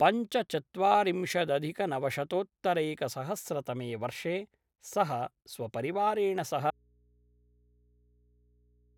पञ्चचत्वारिंशदधिकनवशतोत्तरैकसहस्रतमे वर्षे सः स्वपरिवारेण सह